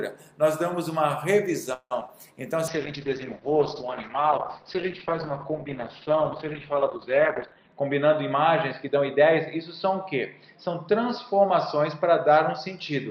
nós damos uma revisão. Então, se a gente desenha um rosto, um animal, se a gente faz uma combinação, se a gente fala dos egos, combinando imagens que dão ideias, isso são o quê? São transformações para dar um sentido,